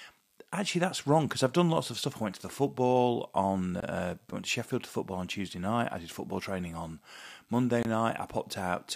actually that's wrong because I've done lots of stuff. I went to the football on uh, went to Sheffield to football on Tuesday night. I did football training on Monday night, I popped out